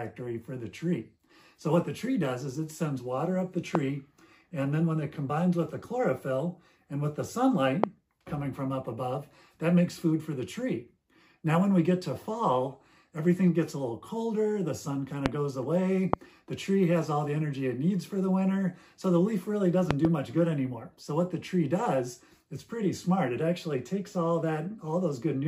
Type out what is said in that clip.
factory for the tree. So what the tree does is it sends water up the tree, and then when it combines with the chlorophyll and with the sunlight coming from up above, that makes food for the tree. Now when we get to fall, everything gets a little colder, the sun kind of goes away, the tree has all the energy it needs for the winter, so the leaf really doesn't do much good anymore. So what the tree does, it's pretty smart. It actually takes all that, all those good